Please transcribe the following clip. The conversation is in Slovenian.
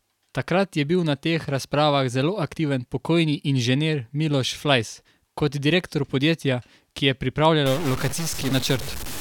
Takrat je bil na teh razpravah zelo aktiven pokojni inženir Miloš Flajs, kot direktor podjetja, ki je pripravljalo lokacijski načrt.